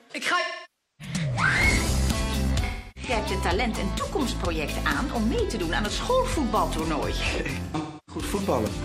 Ik ga Grijp je talent- en toekomstproject aan om mee te doen aan het schoolvoetbaltoernooi. Ik kan helemaal niet goed voetballen.